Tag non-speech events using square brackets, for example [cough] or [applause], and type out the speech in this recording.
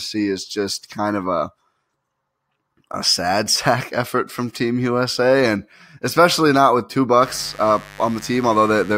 see is just kind of a a sad [laughs] sack effort from Team USA, and especially not with two bucks uh, on the team. Although they, they're